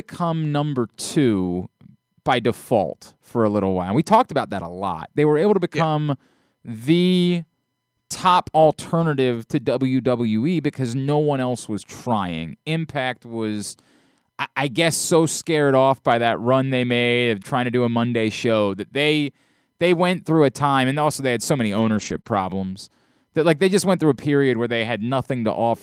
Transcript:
become number two by default for a little while. And we talked about that a lot. They were able to become yeah. the top alternative to WWE because no one else was trying. Impact was, I, I guess, so scared off by that run they made of trying to do a Monday show that they they went through a time, and also they had so many ownership problems that like they just went through a period where they had nothing to offer